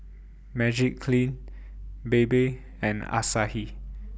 Magiclean Bebe and Asahi